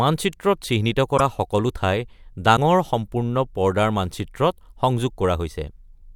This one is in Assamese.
মানচিত্ৰত চিহ্নিত কৰা সকলো ঠাই ডাঙৰ সম্পূৰ্ণ পৰ্দাৰ মানচিত্ৰত সংযোগ কৰা হৈছে।